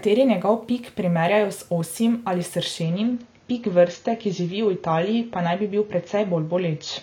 Nekateri njegov pik primerjajo z osjim ali sršenjim, pik vrste, ki živi v Italiji, pa naj bi bil precej bolj boleč.